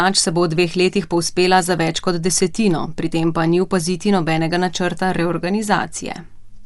plač se bo v dveh letih povzpela za več kot desetino, pri tem pa ni opaziti nobenega načrta reorganizacije.